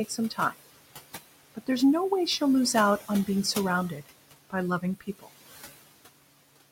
some time, but there's no way she'll lose out on being surrounded by loving people.